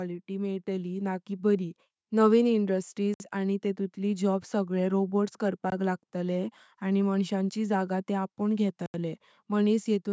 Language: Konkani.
क्वालिटी मेइतली न्हा की बारी। नवीन इंडस्ट्रिज आनी तेथूतली जॉबस सग्ले रोबॉट्स करपाक लागताले आनी मांशनंनी जागा ते अपन घेतले मानीस येतुन